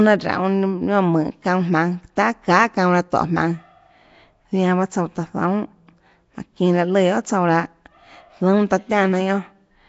jnanà raunê mønhå guionâ çaunâ jmaùnâ tahà çahà çuanâ raâ tóhå jmaønâ zianã bahâ tsouã taã zoúnân mánhå çinå láhå lùã guiohà tsouã lahâ zoúnâ taã tiánã jnanà